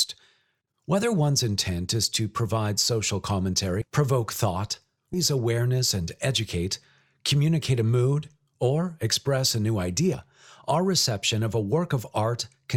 Whether one's intent is to provide social commentary, provoke thought, raise awareness and educate, communicate a mood, or express a new idea, our reception of a work of art can